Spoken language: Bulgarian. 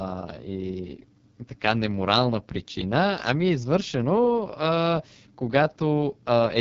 а, и така неморална причина, ами е извършено, а, когато а,